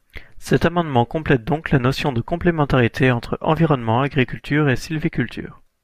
Cet amendement complète donc la notion de complémentarité entre environnement, agriculture et sylviculture.